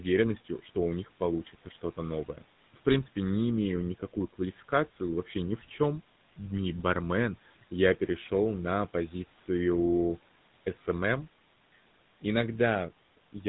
уверенностью, что у них получится что-то новое. В принципе, не имею никакую квалификацию вообще ни в чем. Дни бармен я перешел на позицию SMM. Эм эм. Иногда